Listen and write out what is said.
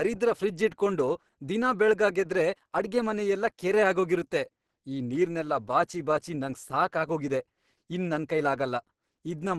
ದರಿದ್ರ ಫ್ರಿಜ್ಜ್ ಇಟ್ಕೊಂಡು ದಿನಾ ಬೆಳ್ಗಾಗೆದ್ರೆ ಅಡ್ಗೆಮನೆಯೆಲ್ಲ ಕೆರೆ ಆಗೋಗಿರತ್ತೆ, ಆ ನೀರ್ನೆಲ್ಲ ಬಾಚಿ ಬಾಚಿ ನಂಗ್ ಸಾಕಾಗೋಗಿದೆ, ಇನ್ನ್ ನನ್ಕೈಲಾಗಲ್ಲ. ಇದ್ನ